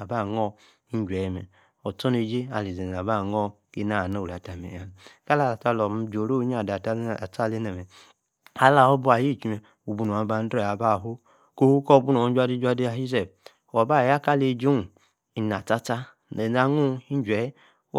aba, nnu, ijie-mme, ostornejie ali, ze-zee aba nuu, ne-na-haa, ni-oro, afa mme, yaa, ka-la-atam-iju-oro-oh-yi, ado astor, abena mme, alor, bua-ayi-ichui mme, wi-buu, noi aba, diee, aba-fuu, ko-huu, kor, buu-nor, ijua-de. ahie-sef. aba yaa-kale-jo-oh, ina-tartar, ze-zee, anu, ijiey